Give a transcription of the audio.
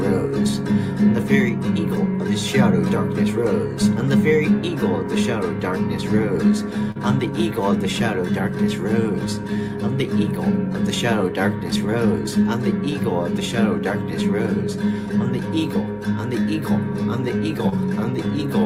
rose. I'm the very eagle of the shadow darkness rose. I'm the very eagle of the shadow darkness rose. I'm the eagle of the shadow darkness rose on the eagle of the shadow darkness rose, on the eagle of the shadow darkness rose, on the eagle, on the eagle, on the eagle, on the eagle,